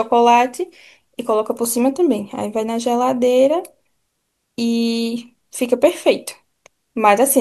chocolate e coloca por cima também. Aí vai na geladeira e fica perfeito. Mas assim,